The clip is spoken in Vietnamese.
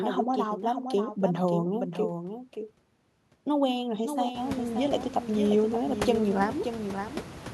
hai buổi kia thì nó không có đau lắm kiểu bình thường á kiểu nó quen rồi hay sao á nên với lại tôi tập nhiều nữa tập chân nhiều lắm